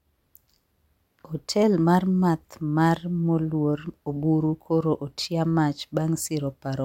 Otel mar math mar Moluor oburu koro otia mach bang siro paro